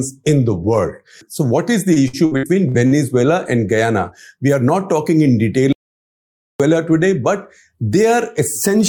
in the world. So what is the issue between Venezuela and Guyana? We are not talking in detail Venezuela today, but they are essential